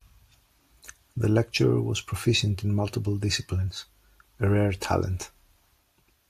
The lecturer was proficient in multiple disciplines, a rare talent.